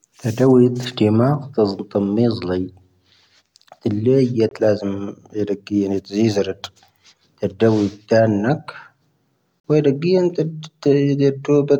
ⵜⴰⴷⴰⵡⵉⴷ ⵙⵀⵜⴻⵎⴰ, ⵜⴰⴷⵣⵓⵜⴰⵎⴻⵣⵍⴰⵢ. ⵜⵉⵍⴻ ⵢⵉⵢⴻⵜ ⵍⴰⵣⵉⵎ ⵀⵉⵔⴰⴽⵉⵢⵉⵏ ⵉⵜⵣⵉⵣⵉⵔⴰⵜ. ⵀⵉⵔⴰⴷⴰⵡⵉⴷ ⵜⴰⵏⵏⴰⴽ. ⵀⵉⵔⴰⴽⵉⵢⵉⵏ